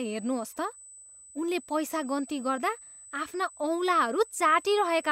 हेर्नुहोस् त। उनले पैसा गन्ती गर्दा आफ्ना औँलाहरू चाटिरहेका